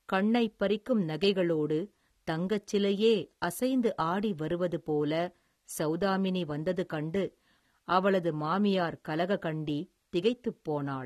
கண்ணைப் பறிக்கும் நகைகளோடு தங்கச் சிலையே அசைந்து ஆடி வருவது போல சௌதாமினி வந்தது கண்டு அவளது மாமியார் கலககண்டி திகைத்துப் போனாள்.